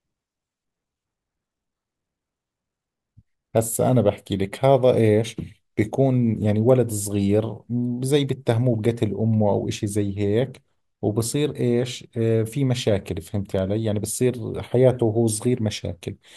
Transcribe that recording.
هسا أنا بحكي لك هذا إيش بيكون يعني ولد صغير م- زي بيتهموه بقتل أمه أو إشي زي هيك وبصير إيش آه، في مشاكل فهمتي علي يعني بصير حياته وهو صغير مشاكل